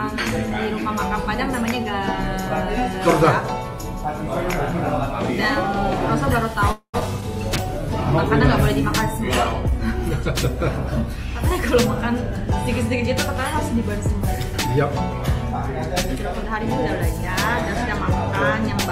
di rumah makan Padang namanya Gaza dan Rosa baru tahu makanan nggak boleh dimakan semua katanya kalau makan sedikit-sedikit itu katanya harus dibaru semua iya yep. hari ini udah belajar dan sudah makan yang